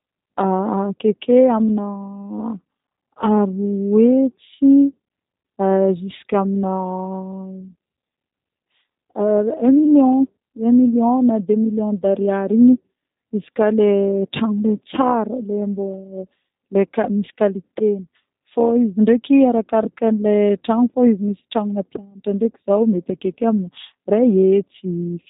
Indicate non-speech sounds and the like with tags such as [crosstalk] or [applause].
[hesitation] ake amina [hesitation] roa hetsy jusk'amina [hesitation] un million un million na deux millions d'ariary igny izy koà le tragno le tsara le mbô le quali- misy qualité ny fô izy ndreky arakaraka an'le tragno fô izy misy tragnona mpianatra ndreky zô mety akeke amina ray hetsy,